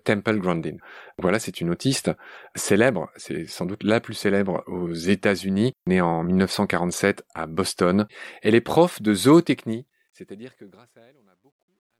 Temple Grandin. Voilà, c'est une autiste célèbre, c'est sans doute la plus célèbre aux États-Unis, née en 1947 à Boston. Elle est prof de zootechnie c'est-à-dire que grâce à elle, on a beaucoup